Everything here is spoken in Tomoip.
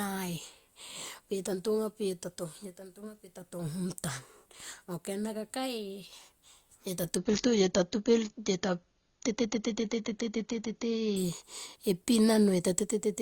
pe yonta tonga pe yo tatong hum ntan ok ana kaka e yo ta topel yo ta te te te te e pin anoy te te te te